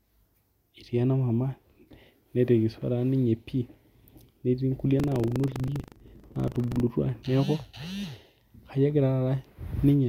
itii ena mama netekesua taa ninye pii netii nauno tidie netubulutua neeku ajo egira taata ninye